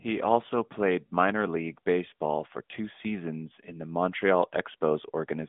He also played minor-league baseball for two seasons in the Montreal Expos